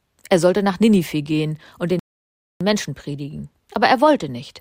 Er sollte nach Ninive gehen und den Menschen predigen. Aber er wollte nicht.